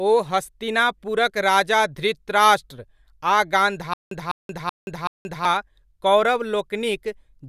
ओ हस्तिनापुरक राजा धृतराष्ट्र आ गान्धारीक कौरवलोकनिक